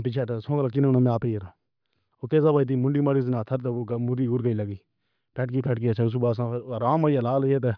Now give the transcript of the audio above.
پیچھے تھا۔ اُن کے نام آپ ہی رہا۔ اوکے سب مُنڈی ماری۔ ناتھ مُرگی اُڑ گئی۔ لگی پھٹکار۔ پھٹکار سے اُس واسطے آرام ہو جائے تو